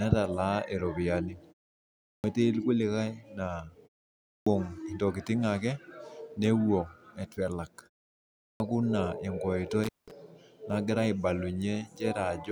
netalaa ropiyani etii irkulie na kibung ntokitin ake nepuo itubelak neaku ina enkoitoi nagira aibalunye nchere ajo